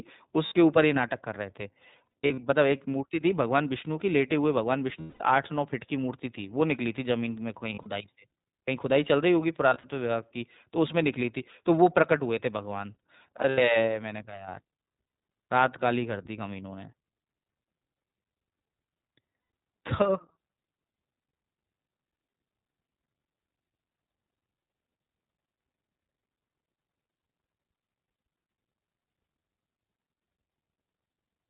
उसके ऊपर ये नाटक कर रहे थे एक मतलब एक मूर्ति थी भगवान विष्णु की लेटे हुए भगवान विष्णु आठ नौ फीट की मूर्ति थी वो निकली थी जमीन में कहीं खुदाई से कहीं खुदाई चल रही होगी पुरातत्व विभाग की तो उसमें निकली थी तो वो प्रकट हुए थे भगवान अरे मैंने कहा यार रात काली कर दी कमीनों ने तो